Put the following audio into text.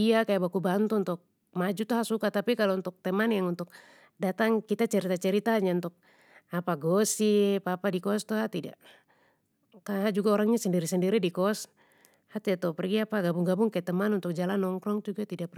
kuliah kaya baku bantu untuk maju tu ha suka tapi kalo untuk teman yang untuk datang kita cerita cerita hanya untuk gosip di kos tu ha tida, ha juga orangnya ha sendiri sendiri di kos, ha tida tahu pergi gabung gabung ke teman untuk jalan nongkrong juga tida